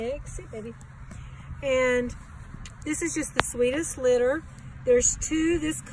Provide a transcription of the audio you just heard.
mix, baby. And this is just the sweetest litter. There's two this